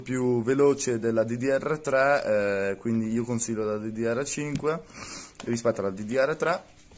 più veloce della DDR3 eh, quindi io consiglio la DDR5 rispetto alla DDR3